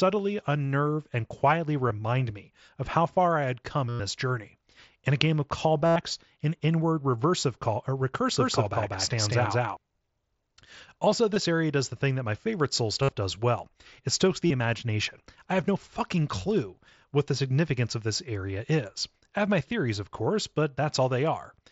subtly unnerve and quietly remind me of how far I had come this journey. In a game of callbacks, an inward reversive call or recursive callback stands out. Also, this area does the thing that my favorite Soul stuff does well it stokes the imagination. I have no fucking clue what the significance of this area is. I have my theories, of course, but that's all they are.